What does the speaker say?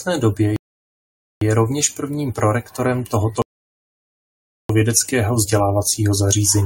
době je rovněž prvním prorektorem tohoto vědeckého vzdělávacího zařízení.